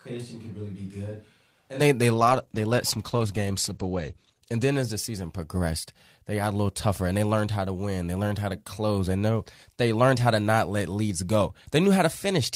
okay, this team could really be good, and they they lot they let some close games slip away. And then as the season progressed, they got a little tougher and they learned how to win. They learned how to close. They know they learned how to not let leads go. They knew how to finish